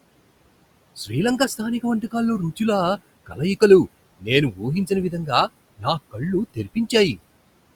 శ్రీ లంక స్థానిక వంటకాల్లో రుచుల కలయికలు నేను ఊహించని విధంగా నా కళ్ళు తెరిపించాయి.